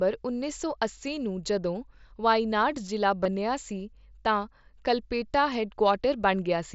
ਉੱਨੀ ਸੌ ਅੱਸੀ ਨੂੰ ਜਦੋਂ ਵਾਇਨਾਡ ਜ਼ਿਲ੍ਹਾ ਬਣਿਆ ਸੀ, ਤਾਂ ਕਲਪੇਟਾ ਹੈੱਡਕੁਆਰਟਰ ਬਣ ਗਿਆ